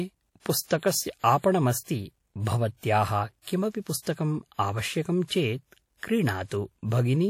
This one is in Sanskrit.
पुस्तकस्य आपणमस्ति भवत्याः किमपि पुस्तकम् आवश्यकं चेत् क्रीणातु भगिनि